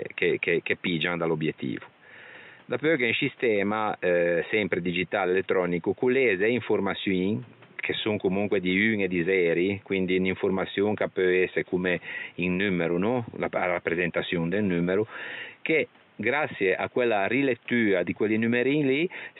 che che piggian da l'obiettivo. Dapeu gh'é un scistema eh sempre digitale elettrònico ch'o leze e informaçioin che son comonque di un e di zeri, quindi unn'informaçion ch'a peu ëse comme un numero no, a rapresentaçion de un numero che, graçie a-a rilettua de quelli numeri lì